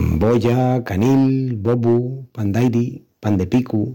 Bolla, canil, bobu, pan d'airi, pan de picu,